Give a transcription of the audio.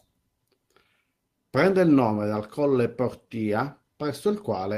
Prende il nome dal colle Portia presso il quale